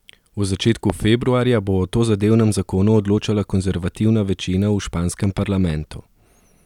V začetku februarja bo o tozadevnem zakonu odločala konzervativna večina v španskem parlamentu.